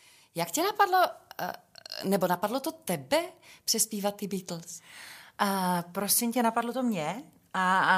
Jak tě napadlo nebo napadlo to tebe přespívat ty Beatles? A, prosím tě, napadlo to mě a, a